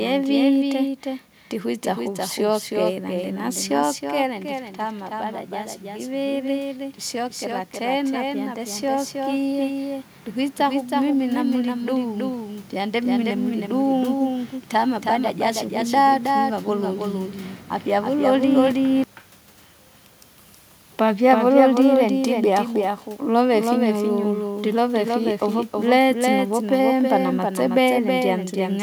pyandyevite, ndikwisa kusyokera ndinasyokere nditutama baada jasiku iviri ndisyokera tena pyandisyokie, ndikwitsa kumimina mulidumu fyandimimine mulidungu, tama baada jasiku idatu twika vululile, apya vululile. Apyavululile ndibea ku- kuloveka inyururu, ndiloveke i- uvuletsi navupimba namasebele ndianzire